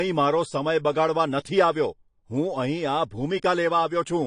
અહીં મારો સમય બગાડવા નથી આવ્યો! હું અહીં આ ભૂમિકા લેવા આવ્યો છું.